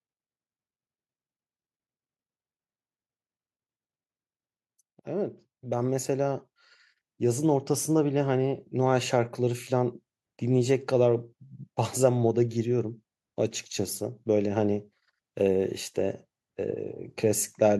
Evet ben mesela yazın ortasında bile hani Noel şarkıları falan dinleyecek kadar bazen moda giriyorum açıkçası. Böyle hani e, işte e, klasiklerden